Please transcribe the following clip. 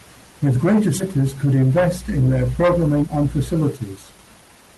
With greater theatres could invest in their programming and facilities.